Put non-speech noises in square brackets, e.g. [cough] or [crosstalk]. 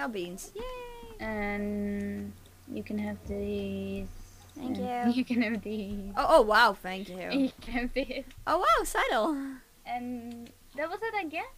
beans. Yay! And you can have these. Thank [laughs] you. You can have these. Oh, oh wow, thank you. [laughs] you can have these. Oh wow, Seidel. And um, that was it, I guess.